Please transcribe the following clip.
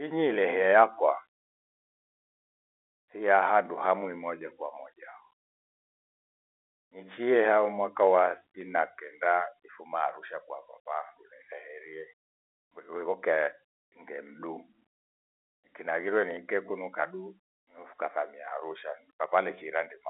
Inyile hea yakwa, hiyahandu hamwi mmoja kwa moja. nichie hao mwaka sitini na kenda ifuma Arusha kwa- kwa vandu naithaharie. Vindu vevokaa nge mdu, kinaghirwe ni ike kunu kadu niofukadhamie Arusha papa nechirandema